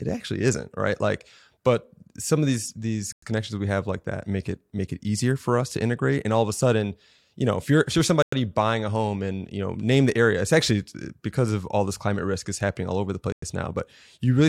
It actually isn't, right? Like, but some of these these connections we have like that make it make it easier for us to integrate. And all of a sudden, you know, if you're if you're somebody buying a home and you know name the area, it's actually because of all this climate risk is happening all over the place now. But you really